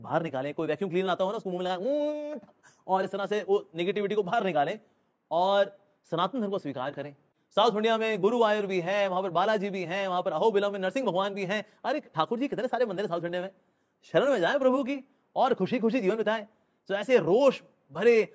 बाहर निकालें कोई वैक्यूम क्लीनर आता हो ना उसको मुंह में लगाए हम्म, और इस तरह से वो नेगेटिविटी को बाहर निकालें और सनातन धर्म को स्वीकार करें साउथ इंडिया में गुरु आयुर भी है वहाँ पर बालाजी भी हैं वहाँ पर अहोबिला में नरसिंह भगवान भी हैं अरे ठाकुर जी कितने सारे मंदिर साउथ इंडिया में शरण में जाए प्रभु की और खुशी खुशी जीवन बिताएं तो ऐसे रोष भरे